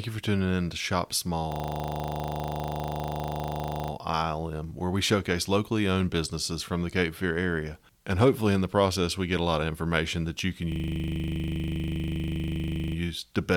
you for tuning in to Shop Small ILM, where we showcase locally owned businesses from the Cape Fear area. And hopefully, in the process, we get a lot of information that you can use to better